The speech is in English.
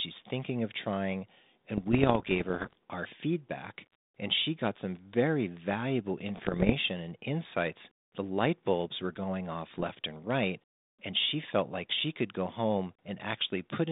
she's thinking of trying. And we all gave her our feedback. And she got some very valuable information and insights the light bulbs were going off left and right, and she felt like she could go home and actually put